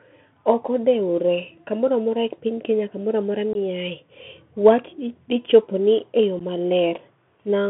Okodewore, kamora mora e piny Kenya kamora mora miae, wach dhi choponi e yo maler, nang'o?